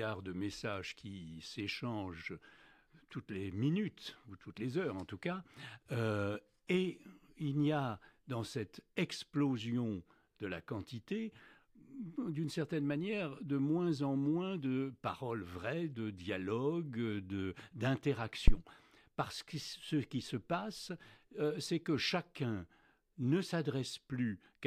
de messages qui s'échangent toutes les minutes, ou toutes les heures en tout cas, euh, et il y a dans cette explosion de la quantité d'une certaine manière, de moins en moins de paroles vraies, de dialogues, d'interactions. Parce que ce qui se passe, euh, c'est que chacun ne s'adresse plus qu'à